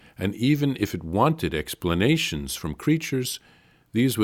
and even if it wanted explanations from creatures, these